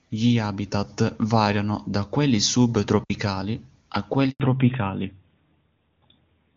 Gli habitat variano da quelli subtropicali a quelli tropicali.